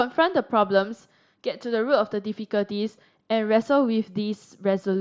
confront the problems get to the root of the difficulties and wrestle with these